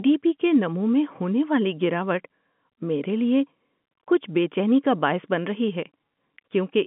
D P کے نمو میں ہونے والی گراوٹ میرے لیے کچھ بے چینی کا باعث بن رہی ہے کیونکہ